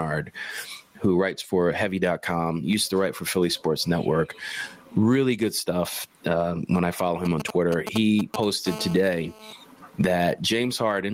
Barnard, who writes for Heavy.com, used to write for Philly Sports Network. Really good stuff uh, when I follow him on Twitter. He posted today that James Harden